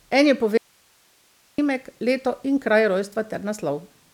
En je povedal priimek, leto in kraj rojstva ter naslov.